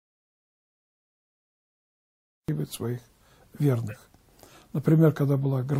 рассеивает своих верных. Например, когда была